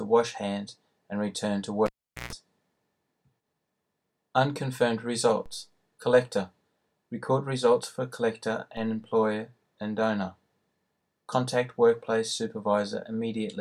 wash hands and return to workplace. Unconfirmed results. Collector. Record results for collector and employer and donor. Contact workplace supervisor immediately.